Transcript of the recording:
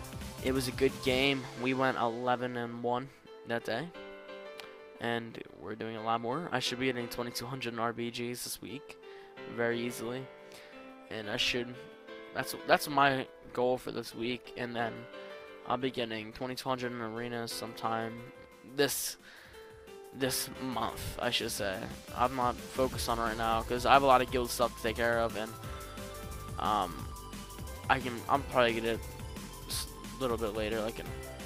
it was a good game. We went 11 and 1 that day. And we're doing a lot more. I should be getting 2200 RBGs this week very easily. And I should that's that's my goal for this week and then I'll be getting 2200 in arenas sometime this this month, I should say. I'm not focused on right now because I have a lot of guild stuff to take care of, and um, I can I'm probably gonna a little bit later, like in